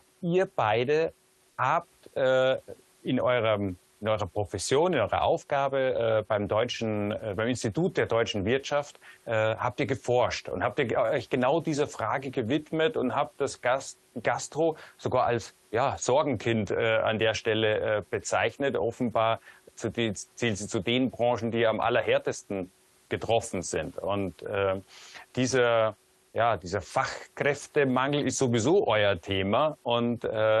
ihr beide habt äh, in eurem in eurer Profession, in eurer Aufgabe äh, beim deutschen, äh, beim Institut der deutschen Wirtschaft äh, habt ihr geforscht und habt ihr euch genau dieser Frage gewidmet und habt das Gast, Gastro sogar als ja, Sorgenkind äh, an der Stelle äh, bezeichnet. Offenbar zu die, zählt sie zu den Branchen, die am allerhärtesten getroffen sind. Und äh, dieser ja, dieser Fachkräftemangel ist sowieso euer Thema und äh,